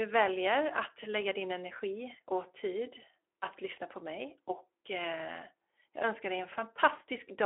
väljer att lägga din energi och tid att lyssna på mig och eh, jag önskar dig en fantastisk